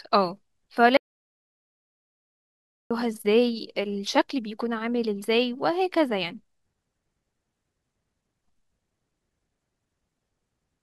اه فلازم بتعملوها ازاي الشكل بيكون عامل ازاي وهكذا يعني